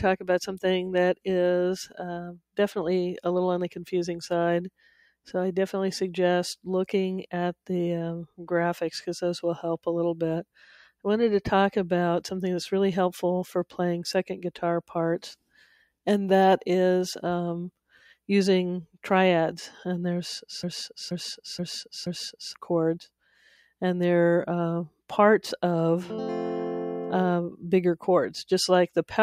talk about something that is uh, definitely a little on the confusing side. So I definitely suggest looking at the um, graphics because those will help a little bit. I wanted to talk about something that's really helpful for playing second guitar parts, and that is um, using triads. And there's so chords, and they're uh, parts of uh, bigger chords, just like the power